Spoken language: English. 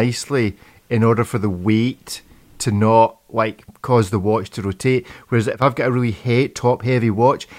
nicely in order for the weight to not like cause the watch to rotate. Whereas if I've got a really he- top heavy watch,